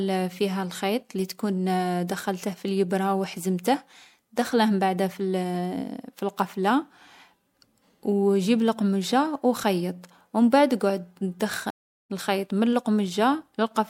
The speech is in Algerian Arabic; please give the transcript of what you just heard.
فيها الخيط التي تكون دخلته في البرا وحزمته، دخله مبعدا في في القفلة، و جيب القمجة و خيط. و مبعد اقعد دخل الخيط من القمجة للقفلة